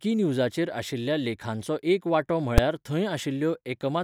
विकिन्युजाचेर आशिल्ल्या लेखांचो एक वांटो म्हळ्यार थंय आशिल्ल्यो एकमात्र